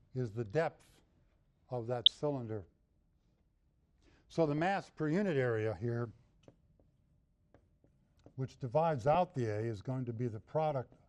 is the depth of that cylinder. So the mass per unit area here which divides out the A is going to be the product